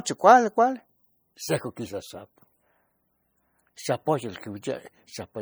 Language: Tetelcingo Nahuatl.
nochi cuali, ehsehca quisa xapo, xapohyoh quiliuichia, xapohyo